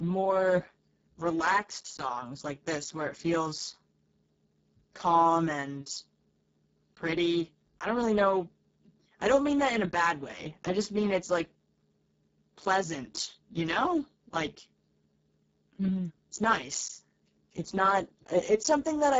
more relaxed songs like this where it feels calm and pretty. I don't really know I don't mean that in a bad way. I just mean it's like pleasant, you know? Like mm-hmm. it's nice. It's not uh, it's something that I